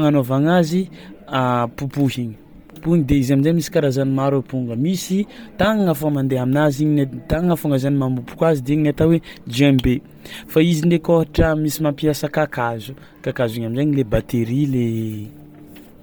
fagnanaovagna azy popohiny popohiny de izy amin-jay misy karazany maro amponga, misy tàgnana fao mandeha aminazy igny na- tàgnana foagna zany mamopoko azy de igny ny atao hoe djembé fa izy ndraiky koa ôhatra misy mampiasa kakazo, kakazo igny am'zay le batery le